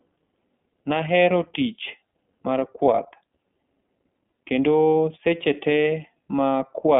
ne ahero tich mar kwath. Kendo seche te ma